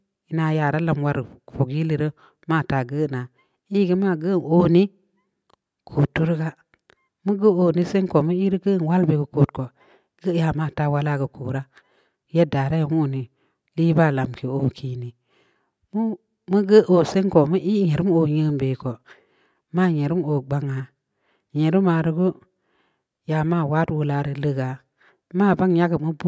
ina ya da lam wara fog yilu rii, mataa geunaa, ii gu maa geuhn oo ni, kod tu ruu gaa, mu geuh oo ne sen ko, mu geun wal beh keu kod ko, ya ma ta wala keu koraa. yadda dai wun dii lii baa lamke oo iin dii, mu geu oo sen ko, meu ii yerum oo bei nyeun koo, maa nyerum oo gbanha, nyeuereuma rii geu ya maa wad wola rii euga, maa bang nyageu mu